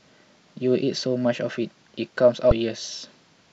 you will eat so much of it it comes ears